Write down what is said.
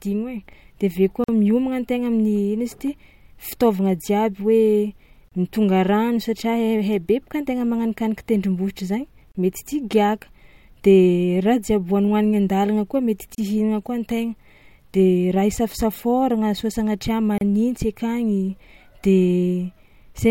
adigno ai de avy eo koa miomagna an-tegna amin'ny ino izy ty fitaovagna jiaby hoe mitonga rano satria haihaibekoka an-tegna magnanikaniky tendrombohitry zagny mety tsy higiàka de raha jiaby hohanihohanigny an-dàlagna koa mety tia hihinagna koa an-tegna de raha isafosafôragna sao sagnatria manintsy akagny de zay